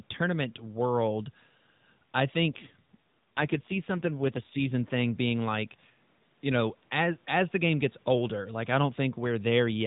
tournament world, I think I could see something with a season thing being like, you know, as as the game gets older, like I don't think we're there